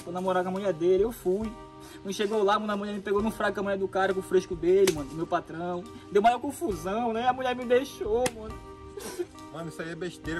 pra namorar com a mulher dele. Eu fui. Não chegou lá, mano, a mulher me pegou no fraco a mulher do cara com o fresco dele, mano, do meu patrão. Deu maior confusão, né? A mulher me deixou, mano. Mano, isso aí é besteira,